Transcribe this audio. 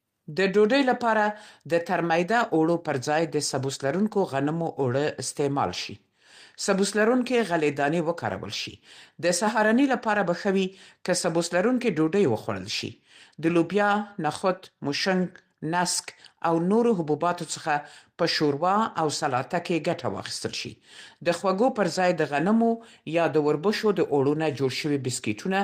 د ډوډۍ لپاره د ترمیده اوړو پر ځای د سبوس‌لرونکو غنمو اوړه استعمال شي. سبوس‌لرونکې غلې دانې وکارول شي. د سهارني لپاره به ښه وي که سبوس‌لرونکې ډوډۍ وخوړل شي. د لوبیا، نخود، موشونګ، نسک او نورو حبوباتو څخه په شوروا او سلاته کې ګټه واخیستل شي. د خواږو پر ځای د غنمو یا د وربشو د اوړو نه جوړ شوي بسکټونه